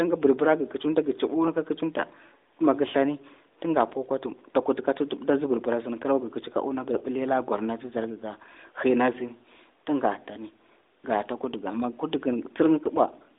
ga birbira gi kilimta, gi cabu una ka kalimta ni, mi gi thlani tin ga pu kwa tuhum, ta kurti ka tutubitasi, birbira zini krawa, gi kici ka una gir bilela gwarna si zari ga khiy na tzini, tin ga tani ga ta kudika mi kudikini tsirnga ƙi bwa